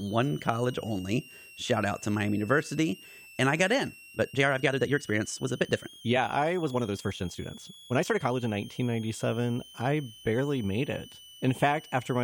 one college only, shout out to Miami University, and I got in. But JR, I've gathered that your experience was a bit different. Yeah, I was one of those first gen students. When I started college in 1997, I barely made it. In fact, after my